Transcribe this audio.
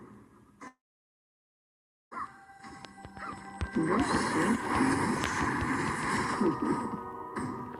Não sei.